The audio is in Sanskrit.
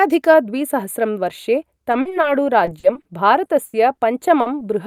द्विसहस्रं वर्षे तमिल्नाडु राज्यं भारतस्य पञ्चमं बृहत्तमं